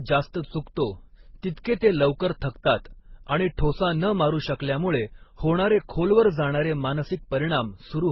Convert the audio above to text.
जास्त चुकतो, तितके ते लवकर थकतात आणि ठोसा न मारू शकल्यामुळे होणारे खोलवर जाणारे मानसिक परिणाम सुरु